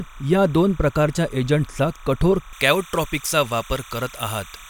या दोन प्रकारच्या एजंट्सचा कठोर कॅओट्रॉपिकचा वापर करत आहात.